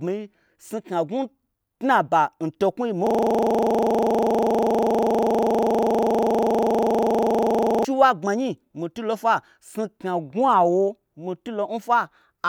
labmiyi snukna gnwu tnaba nto knwui mii chiwagbmanyi mi tulo nfwa snukna gnwu awo mitulo nfwa